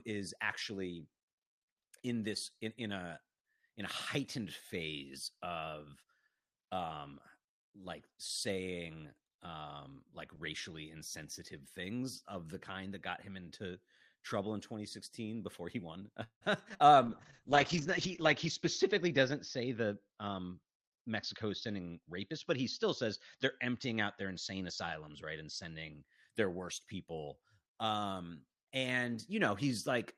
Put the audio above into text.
is actually in this in, in a in a heightened phase of um like saying um, like racially insensitive things of the kind that got him into trouble in 2016 before he won. um, like he's not he like he specifically doesn't say the um, Mexico sending rapists, but he still says they're emptying out their insane asylums, right, and sending their worst people. Um, and you know he's like